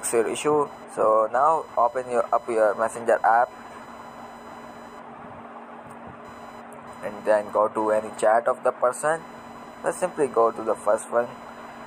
your issue so now open your up your messenger app and then go to any chat of the person let's simply go to the first one